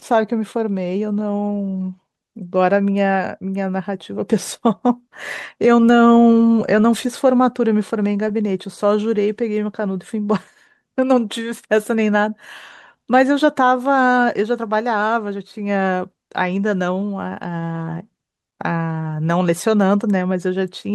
sabe que eu me formei, eu não. Agora a minha, minha narrativa pessoal. Eu não, eu não fiz formatura, eu me formei em gabinete. Eu só jurei, peguei meu canudo e fui embora. Eu não tive festa nem nada. Mas eu já estava, eu já trabalhava, já tinha, ainda não a, a, a- não lecionando, né? Mas eu já tinha.